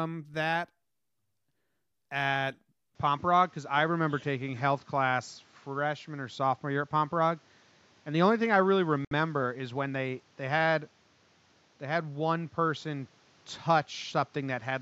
that at Pomperaug because I remember taking health class freshman or sophomore year at Pomperaug, and the only thing I really remember is when they they had they had one person touch something that had